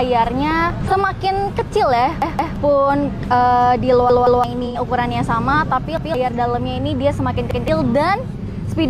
layarnya semakin kecil ya, walaupun uh, di luarnya ini ukurannya sama, tapi layar dalamnya ini dia semakin kecil dan